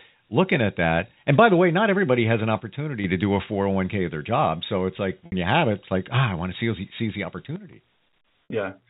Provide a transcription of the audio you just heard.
looking at that. And by the way, not everybody has an opportunity to do a 401k of their job. So it's like when you have it, it's like, ah, I want to seize, seize the opportunity. Yeah.